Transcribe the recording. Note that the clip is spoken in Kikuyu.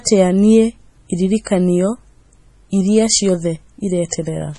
Nĩatĩa nĩe iririkanio iria ciothe ireterera